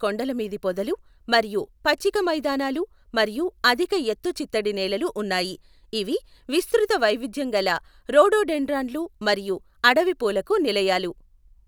కొండలమీది పొదలు మరియు పచ్చిక మైదానాలు మరియు అధిక ఎత్తు చిత్తడి నేలలు ఉన్నాయి, ఇవి విస్తృత వైవిధ్యంగల రోడోడెండ్రాన్ లు మరియు అడవి పూలకు నిలయాలు.